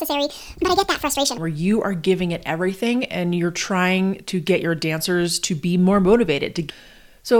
necessary. But I get that frustration where you are giving it everything and you're trying to get your dancers to be more motivated, to get So,